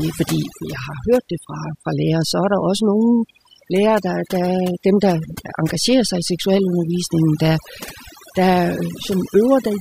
fordi jeg har hørt det fra, fra lærere, så er der også nogle lærere, der, der, dem der engagerer sig i seksualundervisningen, der, der øh, sådan øver der